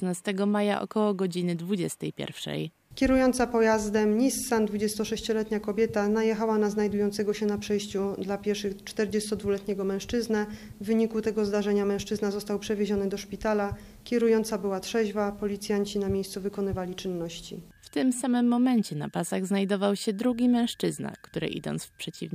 16 maja około godziny 21. Kierująca pojazdem Nissan 26-letnia kobieta najechała na znajdującego się na przejściu dla pieszych 42-letniego mężczyznę. W wyniku tego zdarzenia mężczyzna został przewieziony do szpitala. Kierująca była trzeźwa, policjanci na miejscu wykonywali czynności. W tym samym momencie na pasach znajdował się drugi mężczyzna, który idąc w przeciwnym